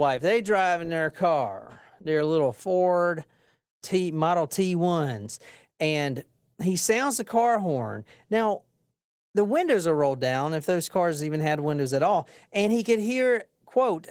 wife, they drive in their car, their little Ford T Model T1s, and he sounds the car horn. Now, the windows are rolled down, if those cars even had windows at all, and he could hear, quote,